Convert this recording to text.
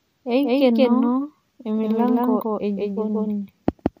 Aikeno emilanko e jikoni.